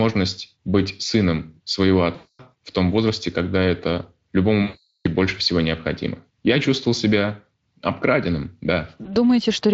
возможность быть сыном своего отца в том возрасте, когда это любому больше всего необходимо. Я чувствовал себя обкраденным, да. Думаете, что